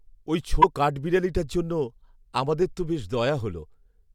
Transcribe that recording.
ওই ছোট কাঠবিড়ালিটার জন্য আমাদের তো বেশ দয়া হল,